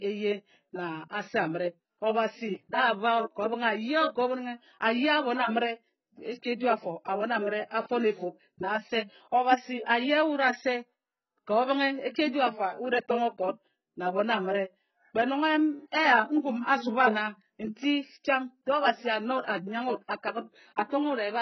eye no ase amǝre Obhasi doe a bha wut ka obhǝnghe a ye wut ka obhǝnghea ye abhon amǝre e ki e du afo abhon a fon na ase. Obhasi a ye wut ka obhǝnghe e ki e du afo a wut e tonghe okot na abhon amǝre. Kpe nong eya ngum a subha nna nti chang. Dee Obhasi a not anyanghe wut a tonghe wut ebhat